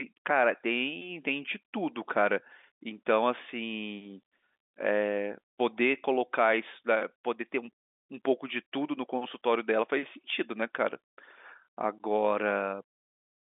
tem, cara, tem, tem de tudo, cara. Então, assim, é, poder colocar isso, né, poder ter um, um pouco de tudo no consultório dela faz sentido, né, cara? Agora,